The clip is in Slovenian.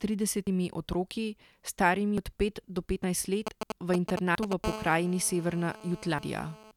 tridesetimi otroki, starimi od pet do petnajst let, v internatu v pokrajini Severna Jutlandija.